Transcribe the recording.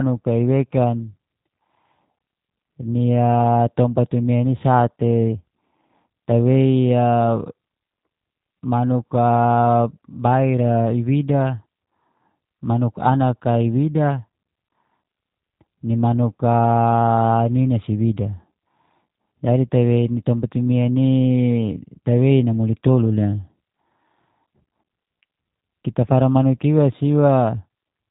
manuk i wekan ni tompat mimian i sa te tawei manuk baira i wida, wanuk anak a wida ni manuk a wina si wida. Jadi tawei ni tompat mimian i tawei namuli tolu le kita fara manuk iwa siwa.